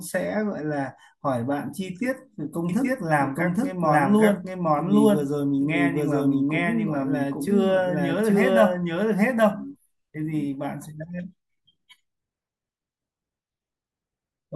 sẽ gọi là hỏi bạn chi tiết về công thức làm các cái món luôn. Vì vừa rồi mình nghe nhưng mà mình cũng gọi là chưa nhớ được hết đâu. Thế thì bạn sẽ